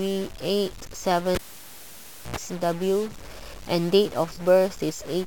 three eight seven six W and date of birth is